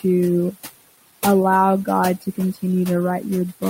to allow God to continue to write your